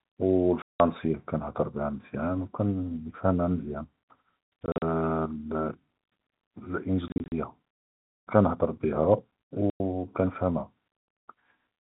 ו אלפרנסיה כנ’הדר בה מיז’אן ו כנפ’המה מיז’אן, אה אלאנגליזיה כנ’הדר בה ו כנפ’המה,